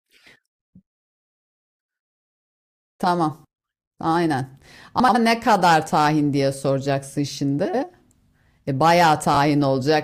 Tamam. Aynen. Ama ne kadar tahin diye soracaksın şimdi. E, bayağı tahin olacak.